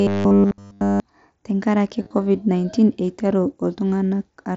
olotwata tenkaraki covid -19 eiteru ltunganak